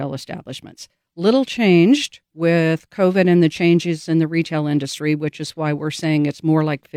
establishments. Little changed with COVID and the changes in the retail industry, which is why we're saying it's more like